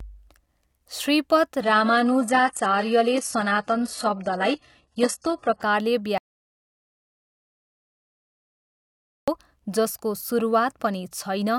श्रीपद रामानुजाचार्यले सनातन शब्दलाई यस्तो प्रकारले हो जसको सुरुवात पनि छैन,